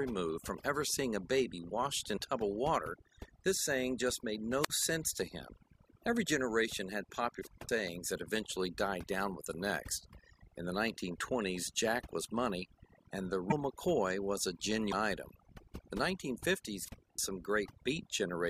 removed from ever seeing a baby washed in tub of water, this saying just made no sense to him. Every generation had popular sayings that eventually died down with the next. In the 1920s, Jack was money, and the real McCoy was a genuine item. The 1950s some great beat generation